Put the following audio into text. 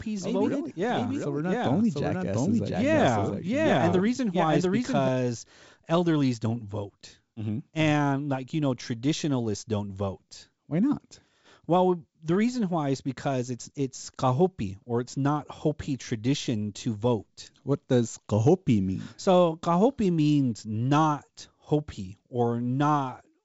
Hopis voted. Oh, maybe, oh, really? Yeah. So we're not the only jackasses actually. Yeah, yeah. And the reason why is because elderlies don't vote, mm-hmm. and like you know, traditionalists don't vote. Why not? Well, the reason why is because it's it's kahopi or it's not Hopi tradition to vote. What does kahopi mean? So kahopi means not Hopi or not